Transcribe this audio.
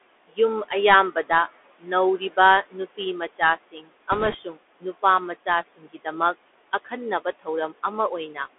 ꯌꯨꯝ ꯑꯌꯥꯝꯕꯗ ꯅꯧꯔꯤꯕ ꯅꯨꯄꯤꯃꯆꯥꯁꯤꯡ ꯑꯃꯁꯨꯡ ꯅꯨꯄꯥꯃꯆꯥꯁꯤꯡꯒꯤꯗꯃꯛ ꯑꯈꯟꯅꯕ ꯊꯧꯔꯝ ꯑꯃ ꯑꯣꯏꯅ